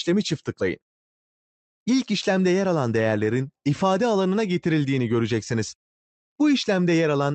işlemi çift tıklayın ilk işlemde yer alan değerlerin ifade alanına getirildiğini göreceksiniz. Bu işlemde yer alan